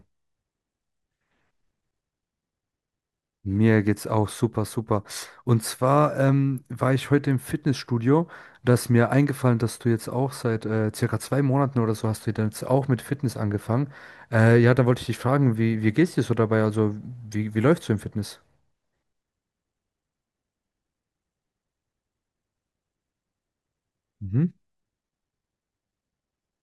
Mir geht's auch super, super. Und zwar ähm, war ich heute im Fitnessstudio. Da ist mir eingefallen, dass du jetzt auch seit äh, circa zwei Monaten oder so hast du jetzt auch mit Fitness angefangen. Äh, ja, da wollte ich dich fragen, wie, wie geht's dir so dabei? Also, wie, wie läuft's so im Fitness? Mhm.